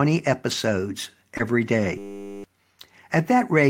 20 episodes every day. At that rate,